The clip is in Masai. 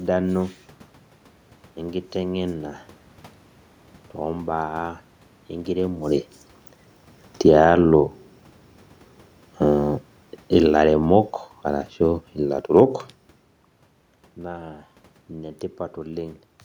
esidano enkiteng'ena tombaa enkiremore tialo ilairemok arashu ilaturok, naa enetipat oleng